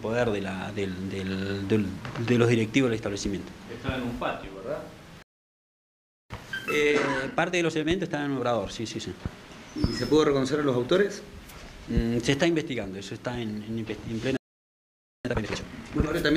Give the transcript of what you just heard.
poder de, la, de los directivos del establecimiento. Estaban en un patio, ¿verdad? parte de los elementos están en un obrador, sí, sí, sí. ¿Y se pudo reconocer a los autores? Mm, se está investigando, eso está en, plena etapa de investigación. Este barrio también